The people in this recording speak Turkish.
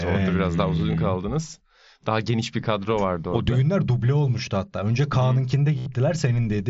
Evet. Orada ee. biraz daha uzun kaldınız. Daha geniş bir kadro vardı orada. O düğünler duble olmuştu hatta. Önce Kaan'ınkinde gittiler senin